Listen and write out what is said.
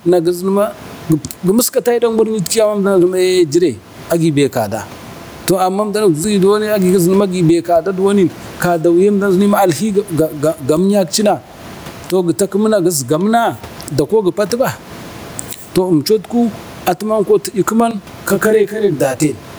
na gazini ma gi muskatawaidak muryi ki emdan na zuno ma eye jire agi mane? toh yalhan mir'yet kina gija yalha ganasara yaye əmden ubdugima yalhekcima ma niza du kuzguza, na gugwaze iren mir'yet ki na umdau gada kadu emda zunu alha gaga gam yari to gita kemuna gisgam na daku gi patu ba to emcotku atu mako tiyikkuam kaman ka kare karen daten